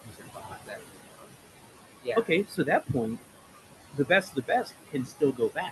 you said, five. Exactly. Uh huh. Yeah. Okay. So that point, the best of the best can still go back if